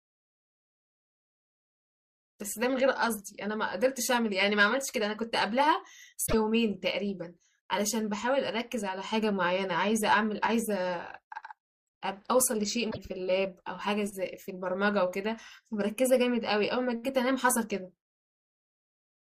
بس ده من غير قصدي أنا ما قدرتش أعمل إيه. يعني ما عملتش كده أنا كنت قبلها يومين تقريبا علشان بحاول أركز على حاجة معينة عايزة أعمل عايزة أب- اوصل لشيء في اللاب او حاجه زي في البرمجه وكده مركزه جامد قوي اول ما جيت انام حصل كده